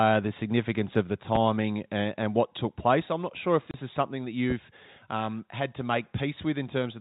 the significance of the timing and, and what took place, I'm not sure if this is something that you've um, had to make peace with in terms of